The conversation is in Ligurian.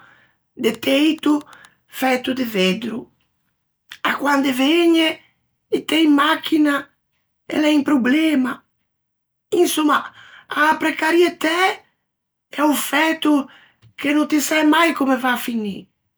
de teito fæto de veddro, à quande vëgne e t'ê in machina e l'é un problema, insomma, a-a precarietæ e a-o fæto che no ti sæ mai comme a va à finî.